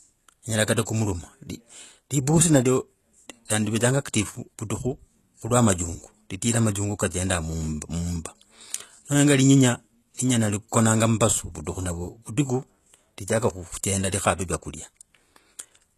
Inyera kata kumuluma. Libusi nalyo. Kandi livedza active vudiku, khulwa majungu. Litiraa majungu kajenda mu, mumba. Nonga linyinya linyinya nalikonanga mumbasu, vudukhu navwa, vudiku lijaga khujendaa nelikava vykulia.